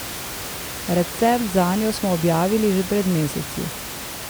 Recept zanjo smo objavili že pred meseci.